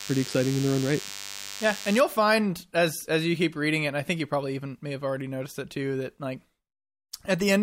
pretty exciting in their own right. Yeah, and you'll find as as you keep reading it, and I think you probably even may have already noticed it too, that like at the end